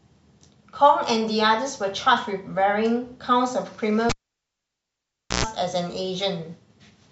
Kong and the others were charged with varying counts of criminal as an agent